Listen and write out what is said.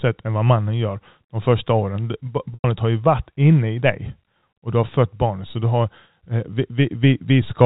sätt än vad mannen gör de första åren. Barnet har ju varit inne i dig och du har fött barnet. Så du har, vi, vi, vi, vi